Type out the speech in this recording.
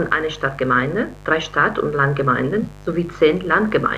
eine Stadtgemeinde, drei Stadt-und-Land-Gemeinden sowie zehn Landgemeinden.